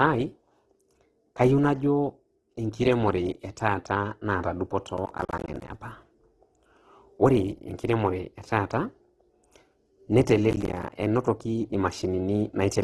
aai, kayieu najo enkiremore e taata naata dupoto alang' eniapa. Ore enkiremore e taata netelelia, enotoki imashinini naitelelek